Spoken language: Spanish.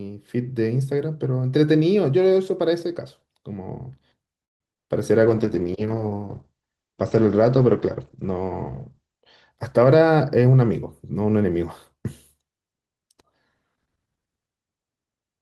feed de Instagram, pero entretenido, yo lo uso para ese caso, como para hacer algo entretenido, pasar el rato, pero claro, no, hasta ahora es un amigo, no un enemigo.